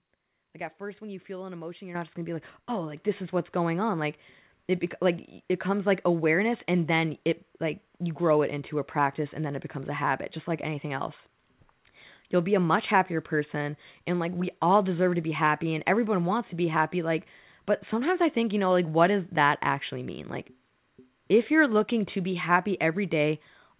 like at first, when you feel an emotion, you're not just gonna be like, oh, like this is what's going on. Like it be like it comes like awareness, and then it like you grow it into a practice, and then it becomes a habit, just like anything else. You'll be a much happier person, and like we all deserve to be happy, and everyone wants to be happy. Like, but sometimes I think you know, like, what does that actually mean? Like, if you're looking to be happy every day,